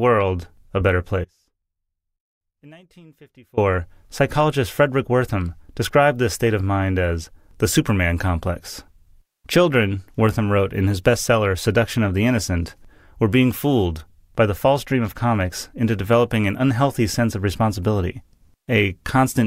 world a better place. psychologist Fredric Wertham described this state of mind as the Superman complex. Children, Wertham wrote in his bestseller Seduction of the Innocent, were being fooled by the false dream of comics into developing an unhealthy sense of responsibility, a constant